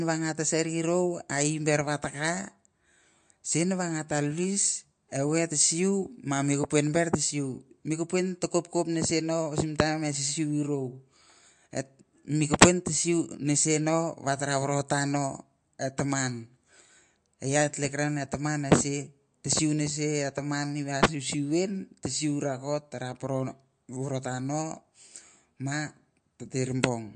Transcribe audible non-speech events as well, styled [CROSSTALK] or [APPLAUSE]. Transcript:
wah ngata sher irow ai buer wa taka shin wah ahga ta luest evei eta siu ma me kupuen me kupuen to kopkop nesi no simtaim wah etsiu sirow me [NOISE] kupuen wat sin sino watawarotano eh taman ehi atlikran eh taman esih etsiu en taman eve ah siusiu en siu rakot rapora wuratano m atitir bong